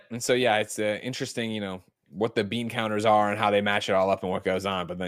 And so yeah, it's uh, interesting, you know, what the bean counters are and how they match it all up and what goes on. But then,